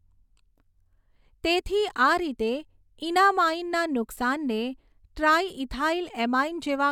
તેથી આ રીતે ઇનામાઇનના નુકસાનને ટ્રાયઈથાઇલએમાઇન જેવા